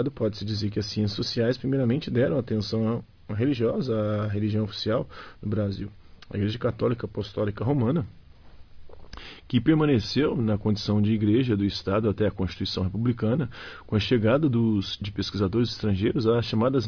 pode-se dizer que as ciências sociais, primeiramente, deram atenção religiosa à religião oficial do Brasil. A Igreja Católica Apostólica Romana que permaneceu na condição de igreja do Estado até a Constituição Republicana, com a chegada dos, de pesquisadores estrangeiros às chamadas